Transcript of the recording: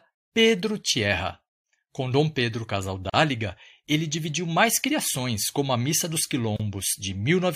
Pedro Tierra. Com Dom Pedro Casaldáliga, ele dividiu mais criações, como a Missa dos Quilombos, de